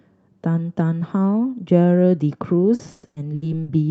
Tan Tarn How Gerald De Cruz and Lee Bee